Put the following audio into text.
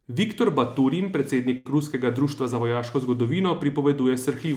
Viktor Baturin, predsednik ruskega društva za vojaško zgodovino, pripoveduje srhljivo